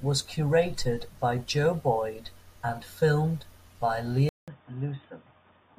was curated by Joe Boyd and filmed by Lian Lunson.